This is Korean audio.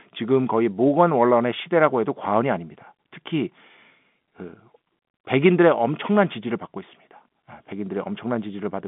지금 거의 모건 월런의 시대라고 해도 과언이 아닙니다. 특히 그 백인들의 엄청난 지지를 받고 있습니다. 아, 백인들의 엄청난 지지를